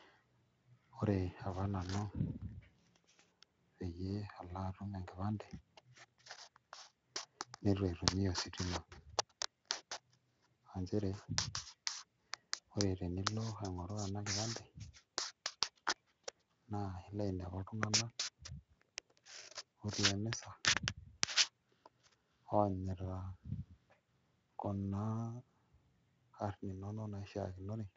Ore apa nanu pee atum enkipande nitu aitumia ositima nchere ore tenilo aing'oru ena enkipande naa ilo ainepu iltunganak ootii emisa oonyita kuna aarn inonok naishiakinore